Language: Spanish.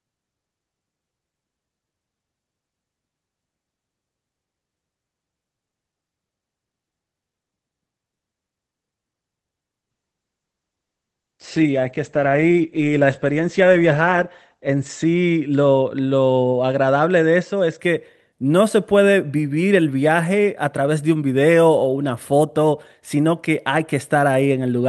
Sí, hay que estar ahí y la experiencia de viajar en sí, lo, lo agradable de eso es que no se puede vivir el viaje a través de un video o una foto, sino que hay que estar ahí en el lugar